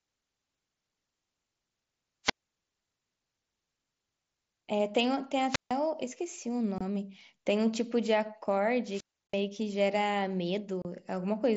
É, tem, o- tem o, esqueci o nome. Tem um tipo de acorde meio que gera medo, alguma coisa